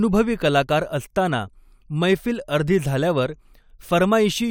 अनुभवी कलाकार असताना, मैफिल अर्धी झाल्यावर फर्माईशी